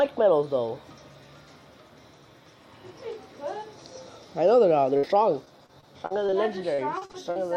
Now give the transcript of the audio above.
like metals though. I know they're not. They're strong. Stronger than legendary, legendaries. Strong, Stronger than